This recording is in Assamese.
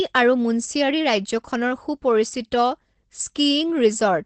আৰু মুন্সিয়াৰী ৰাজ্যখনৰ সুপৰিচিত স্কীইং ৰিজৰ্ট।